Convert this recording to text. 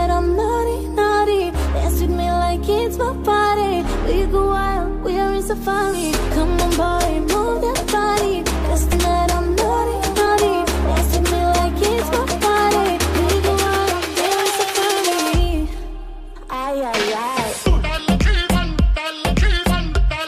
I'm naughty, naughty Dance with me like it's my party We go wild, we are in safari Come on boy, move that body Cause tonight